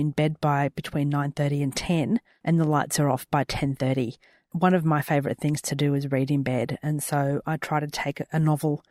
in bed by between 9.30 and 10 and the lights are off by 10.30. One of my favorite things to do is read in bed. And so I try to take a novel